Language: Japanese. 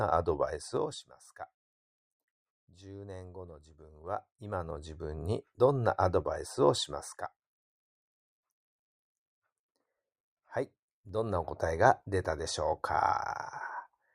なアドバイスをしますか10年後の自分は今の自分にどんなアドバイスをしますかはい、どんなお答えが出たでしょうか